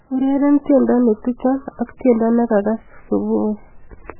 Ureren tiendo netucho ak tiendo nekakass subui